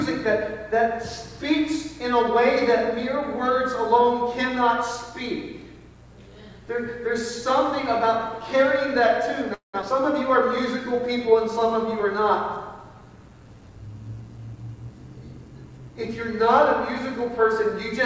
music that, that speaks in a way that mere words alone cannot speak. There, there's something about carrying that tune. Now, some of you are musical people and some of you are not. If you're not a musical person, you just